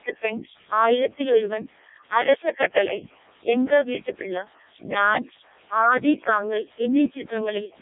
പെണ്‍, ആയിരത്തിൽ ഒരുവൻ, അരസ കട്ടളൈ, എങ്ക വീട്ട് പിള്ള, നാൻ, ആദി കാങ്ങൽ എന്നീ ചിത്രങ്ങളിൽ